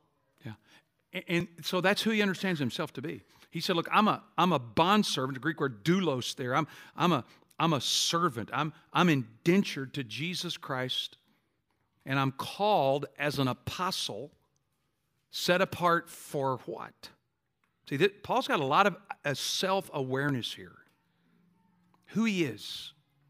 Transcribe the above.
Yeah. And, and so that's who he understands himself to be. He said, Look, I'm a, I'm a bondservant, the Greek word doulos there. I'm, I'm, a, I'm a servant. I'm, I'm indentured to Jesus Christ, and I'm called as an apostle, set apart for what? See, that, Paul's got a lot of self awareness here who he is